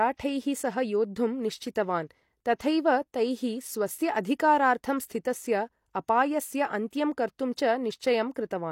मराठैः सह योद्धुं निश्चितवान्, तथैव तैः स्वस्य अधिकारार्थं स्थितस्य अपायस्य अन्त्यं कर्तुं च निश्चयं कृतवान्।